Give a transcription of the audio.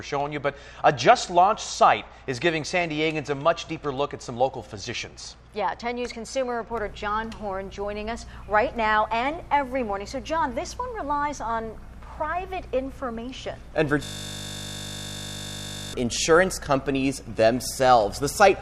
showing you. But a just launched site is giving San Diegans a much deeper look at some local physicians. Yeah, 10 News consumer reporter John Horn joining us right now and every morning. So, John, this one relies on private information. And Virginia, insurance companies themselves. The site